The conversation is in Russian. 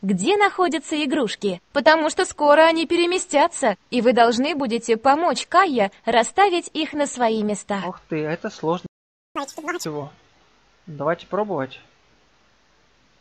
где находятся игрушки, потому что скоро они переместятся, и вы должны будете помочь Кайя расставить их на свои места. Ух ты, это сложно, ведь тут много чего. Давайте пробовать.